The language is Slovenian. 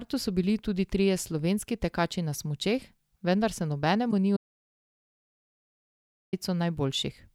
so bili tudi trije slovenski tekači na smučeh, vendar se nobenemu ni najboljših.